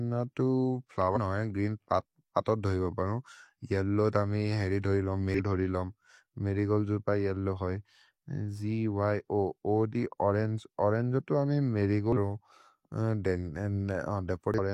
अर् तु फ्लोवेर् नहि ग्रीन् पतत् धोरि बोपरो येल्लोव् तमि हेरि धोरिलोम् धोरिलोम् मरिगोल्द् जुप येल्लोव् होइ ज्यूद्। ओरन्गे ओरन्गे तु अमि मरिगोल्द् बोपरो दफ्फोदिल्स्